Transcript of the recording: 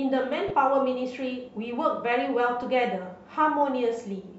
in the Manpower Ministry we work very well together harmoniously